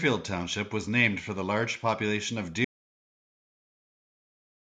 Deerfield Township was named for the large population of deer